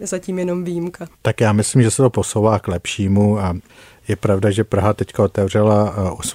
zatím jenom výjimka? Tak já myslím, že se to posouvá k lepšímu a je pravda, že Praha teď otevřela eh,